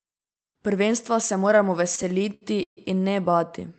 Prvenstva se moramo veseliti in ne bati.